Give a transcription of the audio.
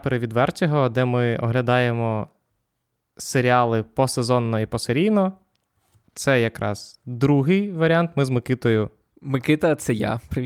від Вертіго, де ми оглядаємо серіали посезонно і посерійно. Це якраз другий варіант. Ми з Микитою. Микита, це я.